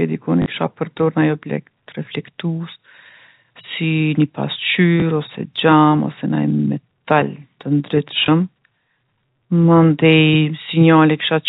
dikun, e kisha përdorë naj objekt reflektus, si ni pasqyrë ose xham ose naj metal të ndritshëm. Mandej sinjale kisha